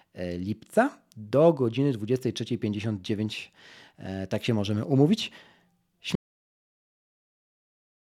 e, lipca do godziny 23.59. E, tak się możemy umówić. Śmiało